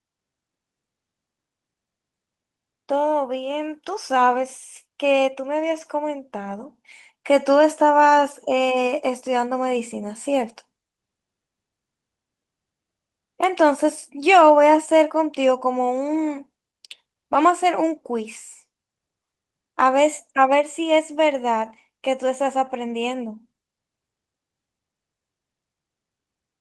¿todo bien? Tú sabes que tú me habías comentado que tú estabas eh, estudiando medicina, ¿cierto? Entonces, yo voy a hacer contigo como un, vamos a hacer un quiz, a ver, a ver si es verdad que tú estás aprendiendo.